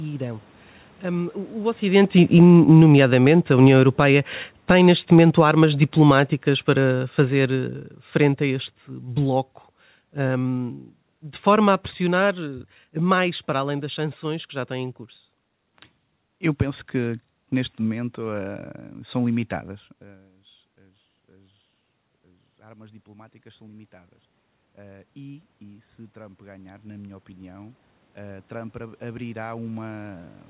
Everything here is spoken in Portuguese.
Irão. Um, o Ocidente, e nomeadamente a União Europeia, tem neste momento armas diplomáticas para fazer eh, frente a este bloco, um, de forma a pressionar mais para além das sanções que já têm em curso? Eu penso que neste momento uh, são limitadas. As, as, as, as, armas diplomáticas são limitadas. Uh, e, e se Trump ganhar, na minha opinião, uh, Trump abrirá uma, uma